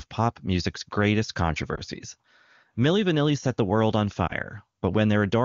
of pop music's greatest controversies Milli Vanilli set the world on fire, but when their adoring